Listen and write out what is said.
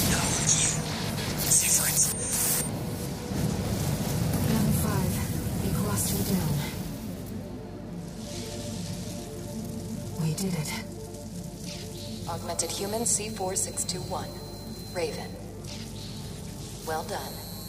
No, you... Different. Another five. Equals two down. We did it. Augmented Human C4621. Raven. Well done.